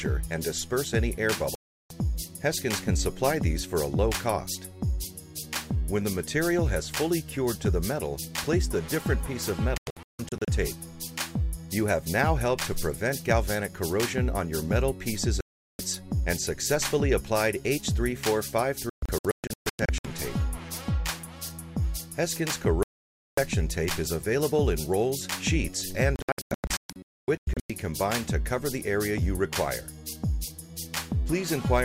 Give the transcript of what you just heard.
and disperse any air bubbles. Heskins can supply these for a low cost. When the material has fully cured to the metal, place the different piece of metal onto the tape. You have now helped to prevent galvanic corrosion on your metal pieces plates and successfully applied H3453 corrosion protection tape. Heskins corrosion protection tape is available in rolls, sheets, and die cuts, of which can be combined to cover the area you require. Please inquire